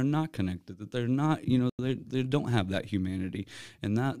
not connected, that they're not, you know, they, they don't have that humanity. And that,